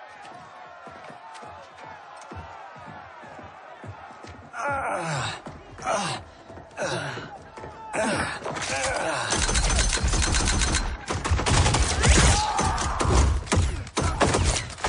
Ah. Ah. Ah.